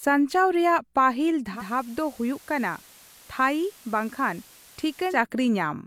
ᱥᱟᱧᱪᱟᱣ ᱨᱮᱭᱟᱜ ᱯᱟᱹᱦᱤᱞ ᱫᱷᱟᱯ ᱫᱚ ᱦᱩᱭᱩᱜ ᱠᱟᱱᱟ ᱛᱷᱟᱭᱤ ᱵᱟᱝᱠᱷᱟᱱ ᱴᱷᱤᱠᱟᱹᱱ ᱪᱟᱹᱠᱨᱤ ᱧᱟᱢ ᱾